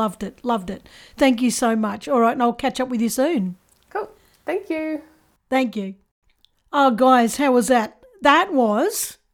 loved it. Loved it. Thank you so much. All right, and I'll catch up with you soon. Cool. Thank you. Thank you. Oh, guys, how was that? That was